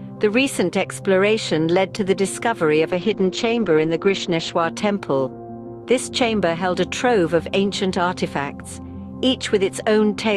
the recent exploration led to the discovery of a hidden chamber in the Grishneshwar temple. This chamber held a trove of ancient artifacts, each with its own tale